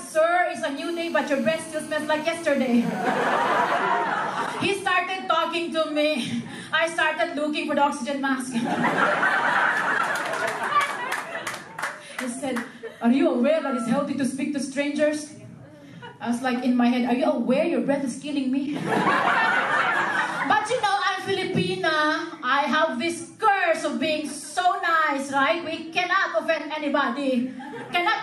sir, it's a new day, but your breath still smells like yesterday. he started talking to me. I started looking for the oxygen mask. he said, Are you aware that it's healthy to speak to strangers? I was like, in my head, Are you aware your breath is killing me? but you know, I'm Filipina. I have this curse of being so nice, right? We cannot offend anybody, cannot